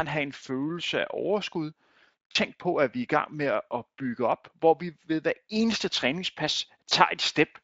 have en følelse af overskud, tænk på, at vi er i gang med at bygge op, hvor vi ved hver eneste træningspas tager et step